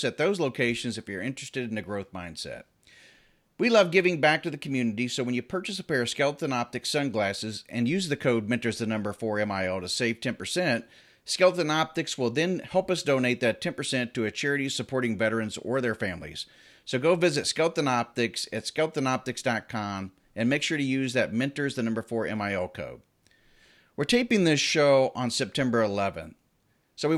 at those locations if you're interested in a growth mindset. We love giving back to the community, so when you purchase a pair of Skeleton Optics sunglasses and use the code Mentors the number 4 MIL to save 10%, Skeleton Optics will then help us donate that 10% to a charity supporting veterans or their families. So go visit Skeleton Optics at skeletonoptics.com and make sure to use that Mentors the number four MIL code. We're taping this show on September 11th, so we